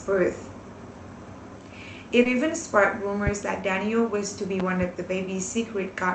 birth. It even sparked rumors that Daniel was to be one of the baby's secret